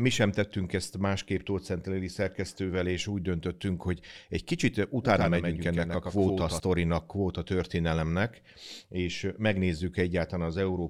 Mi sem tettünk ezt másképp Tóth szerkesztővel, és úgy döntöttünk, hogy egy kicsit utána megyünk ennek a kvóta sztorinak, kvóta történelemnek, és megnézzük egyáltalán az európai